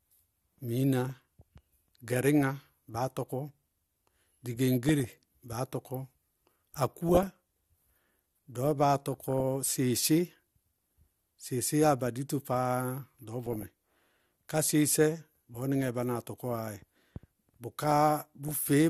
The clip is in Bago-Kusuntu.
miiná, gɛrɩŋá baá tɔkɔr, digésire baá tɔkɔ, akúwá, ɖɔɔbaá tɔkɔ seesé, seesi yáa ba dito páá ɖɔɔbɔmɛ. Káseisɛ, bɔɔnɩŋɛɛ bánáa tɔkɔwáá bʋká bʋfeé,